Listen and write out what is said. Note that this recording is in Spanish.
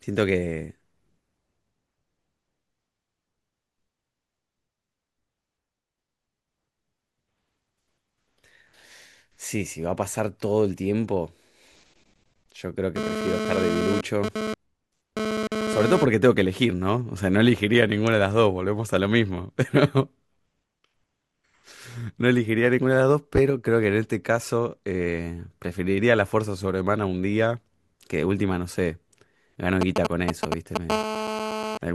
Siento que sí, si va a pasar todo el tiempo, yo creo que prefiero estar debilucho. Sobre todo porque tengo que elegir, ¿no? O sea, no elegiría ninguna de las dos, volvemos a lo mismo. No elegiría ninguna de las dos, pero creo que en este caso eh, preferiría la fuerza sobrehumana un día, que de última, no sé, gano guita con eso, ¿viste? Me- de